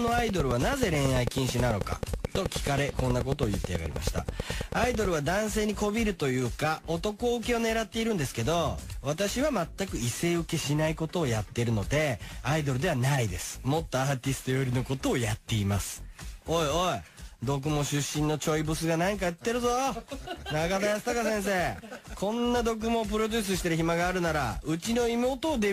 のアイドルはなぜ恋愛禁止なのかと聞かれこんなことを言ってやがりましたアイドルは男性にこびるというか男受けを狙っているんですけど私は全く異性受けしないことをやっているのでアイドルではないですもっとアーティスト寄りのことをやっていますおいおいどこも出身のちょいブスが何かやってるぞ中田康隆先生こんな毒もプロデュースしてる暇があるならうちの妹をデ